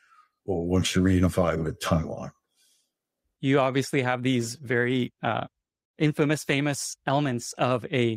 or wants to reunify with Taiwan? You obviously have these very uh, infamous, famous elements of a